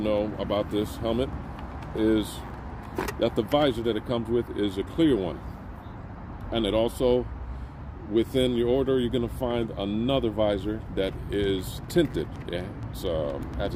know about this helmet is that the visor that it comes with is a clear one. And it also, within your order, you're going to find another visor that is tinted. It's um, has a